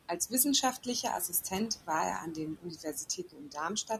Als wissenschaftlicher Assistent war er an den Universitäten in Darmstadt,